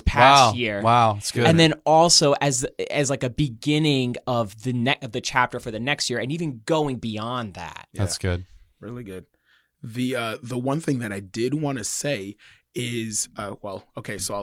word. past wow. year. Wow, it's good. And then also as as like a beginning of the ne- of the chapter for the next year, and even going beyond that. Yeah. That's good. Really good. The uh, the one thing that I did want to say is uh, well, okay, so I'll